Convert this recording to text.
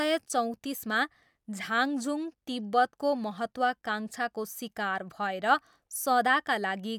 सय चौँतिसमा झाङझुङ तिब्बतको महत्त्वाकाङ्क्षाको सिकार भएर सदाका लागि